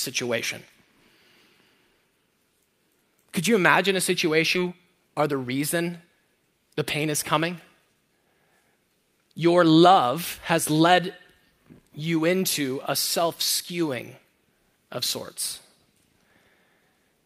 situation. Could you imagine a situation you are the reason the pain is coming? Your love has led you into a self skewing of sorts.